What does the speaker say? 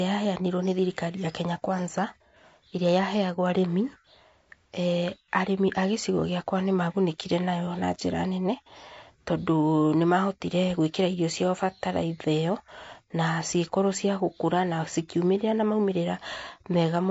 ĩrĩa yaheanĩrwo ni thirikari ya Kenya Kwanza, ĩrĩa yaheagwo arĩmi, arĩmi a gĩcigo gĩakwa nĩ magunĩkire nayo na njĩra nene, tondũ nĩ mahotire gwĩkĩra irio ciao bataraitha ĩyo, na cigĩkorwo cia gũkũra na cikiumĩrĩra na maumĩrĩra mega